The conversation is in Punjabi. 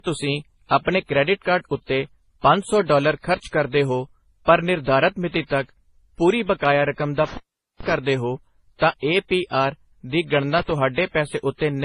ਤੁਸੀਂ ਆਪਣੇ ਕ੍ਰੈਡਿਟ ਕਾਰਡ ਉੱਤੇ ਪੰਜ ਸੌ ਡਾਲਰ ਖ਼ਰਚ ਕਰਦੇ ਹੋ ਪਰ ਨਿਰਧਾਰਤ ਮਿਤੀ ਤੱਕ ਪੂਰੀ ਬਕਾਇਆ ਰਕਮ ਦਾ ਕਰਦੇ ਹੋ, ਤਾਂ ਏ. ਪੀ. ਆਰ. ਦੀ ਗਣਨਾ ਤੁਹਾਡੇ ਪੈਸੇ ਉੱਤੇ